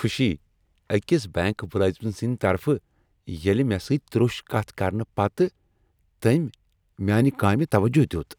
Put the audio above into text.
خوشی أکس بینک ملٲزم سندِ طرفہٕ ییٚلہِ مےٚ سۭتۍ تروٚش کتھ کرنہٕ پتہٕ تٔمۍ میانہِ کامہِ توجہ دیُت۔